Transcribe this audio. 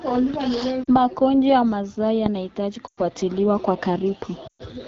Magonjwa ya mazao yanahitaji kufuatiliwa kwa karibu.